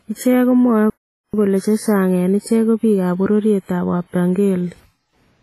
Icheek komwae kole chechang en icheek ko biikab bororyeetab Wabengali.